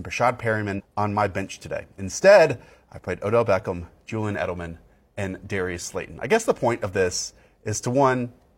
Breshad Perriman on my bench today. Instead, I played Odell Beckham, Julian Edelman, and Darius Slayton. I guess the point of this is to one,